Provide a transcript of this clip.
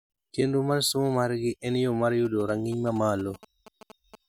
Chenro mar somo margi en yo mar yudo rang'iny ma malo